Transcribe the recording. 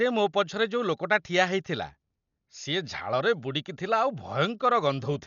ମୋ ପଛରେ ଯୋଉ ଲୋକଟା ଠିଆ ହେଇଥିଲା, ସିଏ ଝାଳରେ ବୁଡ଼ିକି ଥିଲା ଆଉ ଭୟଙ୍କର ଗନ୍ଧଉଥିଲା